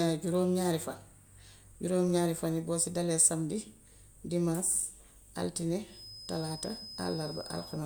juróom-ñaari fan, juróom-ñaari fan yi boo si dalee samdi, dimaas, altine, talaata, àllarba, alxames,